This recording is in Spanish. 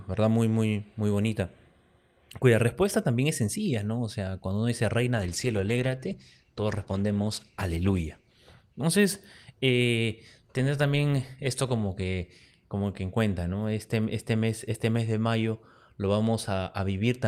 ¿verdad? Muy, muy, muy bonita cuya respuesta también es sencilla, ¿no? O sea, cuando uno dice reina del cielo, alégrate, todos respondemos aleluya. Entonces, eh, tener también esto como que, como que en cuenta, ¿no? Este, este, mes, este mes de mayo lo vamos a, vivir